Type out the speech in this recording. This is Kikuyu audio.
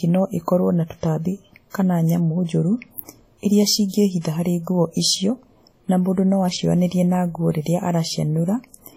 no ĩkorwo na tũtambi kana nyamũ njũru, iria cingĩhitha harĩ nguo icio na mũndũ no acioyanĩrie na nguo rĩrĩa aracianũra,